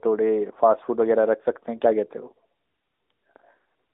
थोड़े fast food वगैरह रख सकते हैं क्या कहते हो